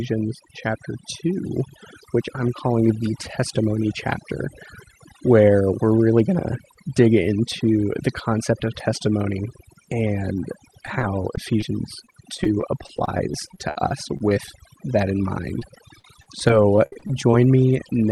Ephesians chapter 2, which I'm calling the testimony chapter, where we're really going to dig into the concept of testimony and how Ephesians 2 applies to us with that in mind. So join me